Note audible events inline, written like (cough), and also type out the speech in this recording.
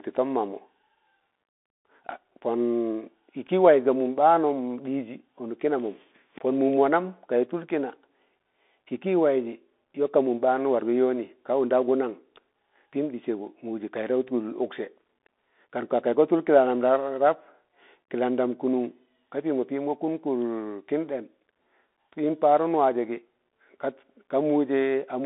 tị tọm mamụ pọn ịkị waịz, ga mụm ɓaan nụm ɗịzị ọnụk kịna, mụn pọn mụm wannam kayụd tụl kịna ịkị waịzị yọk ka mụm ɓaan wargọ yọnị ka ondaugụ nan pin ɗị sẹbụ mụjẹ kaị ɗam tụl ụksẹ kan ka targọ tụl kịlandam (hesitation) rap, kịlandam kụnụm, ka pịmọ pịm wọkọn kụd kịn ɗẹn pịm paarụm wajẹ, gị ka mụjẹ amụm